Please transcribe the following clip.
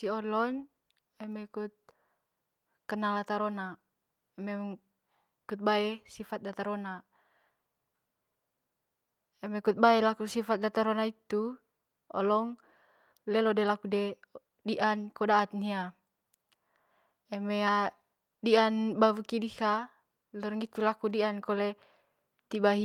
olon eme kenal ata rona kt bae sifat ata rona hitu di'an ko daatn hia eme dian ba weki diha lorong ngitu aku kole tiba